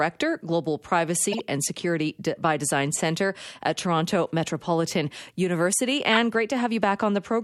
Director, Global Privacy and Security by Design Center at Toronto Metropolitan University. Ann, great to have you back on the program